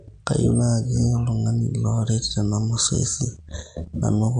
kayieu naajin oltungani laret tena masoesi nanun ake